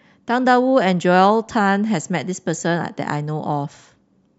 Tang Da Wu and Joel Tan has met this person and that I know of